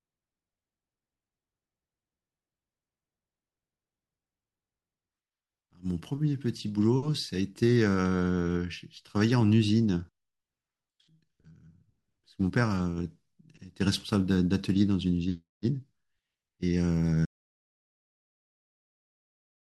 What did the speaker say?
Mon premier petit boulot, ça a été, euh, j'ai j'ai travaillé en usine. Parce que mon père euh, était responsable d'a- d'atelier dans une usine. Et euh, ans,